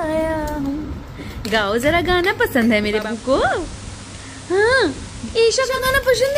आया हूँ गाओ जरा गाना पसंद है मेरे बाबू को हाँ ऐशा गाना पसंद